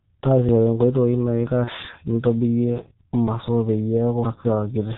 taasishore enkoitoi naikash nintobirie maso peyie eeku hasara kiti